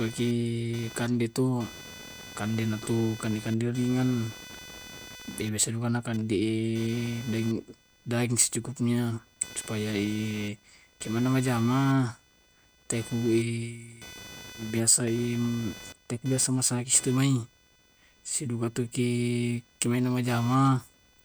kande to. Kandena tu kande kande ringan. Biasana nakande daging daging secukupnya, supaya e kemana majama te ku e biasa em masagis tumai, sidugaki to e kemaena namajama,